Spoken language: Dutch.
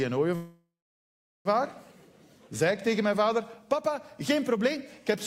die ooievaar, zei ik tegen mijn vader... Papa, geen probleem. Ik heb